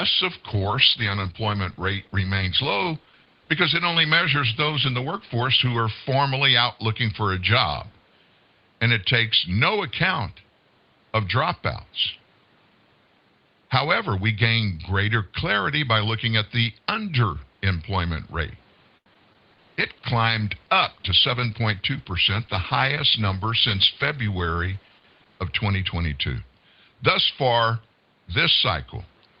of course, the unemployment rate remains low because it only measures those in the workforce who are formally out looking for a job. And it takes no account of dropouts. However, we gain greater clarity by looking at the underemployment rate. It climbed up to 7.2%, the highest number since February of 2022. Thus far, this cycle,